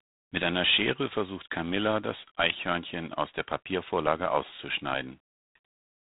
Mit einer Schere versucht Camilla das Eichhörnchen aus der Papiervorlage auszuschneiden.